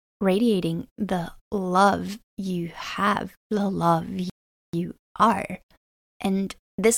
radiating the love you have, the love you are. And this